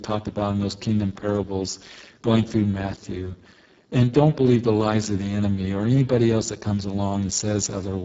talked about in those kingdom parables going through Matthew. And don't believe the lies of the enemy or anybody else that comes along and says